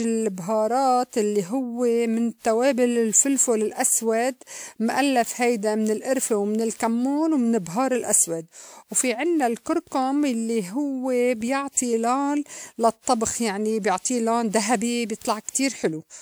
البهارات الّي هّو من توابل الفلفُل الأسود مألّف هيدا من الئرفة، ومن الكمّون، ومن بهار الأسود، وفي عنّا الكركُم يلّي هوّ بيعطي لون للطّبخ يعني بيعطي لون دهبي بيطلع كتير حلو.